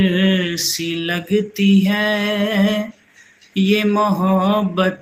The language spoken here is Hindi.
सी लगती है ये मोहब्बतों